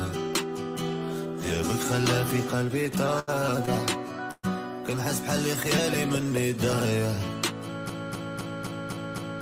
غيابك خلى في قلبي طالع كنحس بحال خيالي مني ضايع